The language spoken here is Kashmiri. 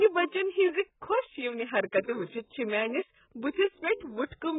بچن ہنٛزٕ خۄش یونہِ حرکتہٕ وچھتھ چھ میٲنس بٕتھس پیٹھ وٹھکمجار